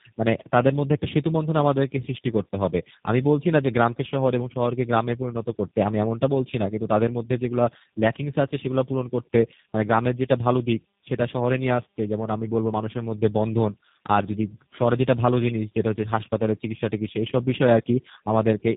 মানে তাদের মধ্যে একটা সেতু বন্ধন আমাদেরকে সৃষ্টি করতে হবে আমি বলছি না যে গ্রামকে শহর এবং শহরকে গ্রামে পরিণত করতে আমি এমনটা বলছি না কিন্তু তাদের মধ্যে যেগুলো ল্যাকিংস আছে সেগুলো পূরণ করতে মানে গ্রামের যেটা ভালো দিক সেটা শহরে নিয়ে আসতে যেমন আমি বলবো মানুষের মধ্যে বন্ধন আর যদি শহরে যেটা ভালো জিনিস যেটা হচ্ছে হাসপাতালের চিকিৎসা টিকিৎসা এইসব বিষয়ে আর কি আমাদেরকে